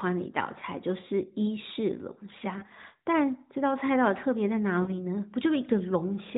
欢的一道菜就是伊势龙虾，但这道菜到底特别在哪呢？不就一个龙虾